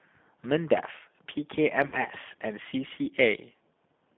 Mindef P K M S and C C A